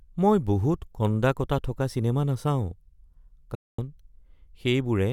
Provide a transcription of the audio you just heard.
মই বহুত কন্দা-কটা থকা চিনেমা নাচাওঁ কাৰণ সেইবোৰে